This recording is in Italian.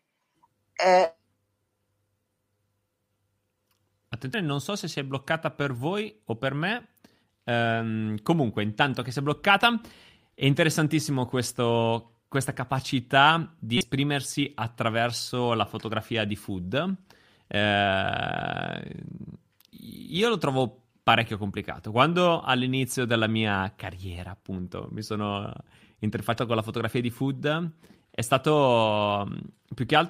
eh... Attenzione, non so se si è bloccata per voi o per me. Um, comunque, intanto che si è bloccata, è interessantissimo questo, questa capacità di esprimersi attraverso la fotografia di food. Uh, io lo trovo parecchio complicato. Quando all'inizio della mia carriera, appunto, mi sono interfacciato con la fotografia di food, è stato mm, più che altro